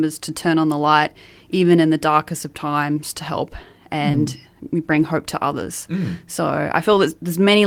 to turn on the light even in the darkest of times to help and. Mm we bring hope to others. Mm. So I feel that there's many